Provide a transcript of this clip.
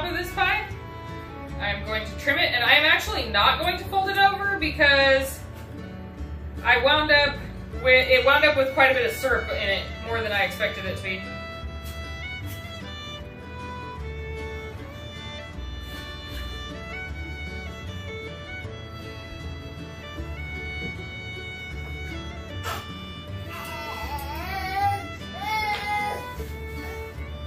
of this pie. I'm going to trim it and I'm actually not going to fold it over because I wound up with, it wound up with quite a bit of syrup in it, more than I expected it to be.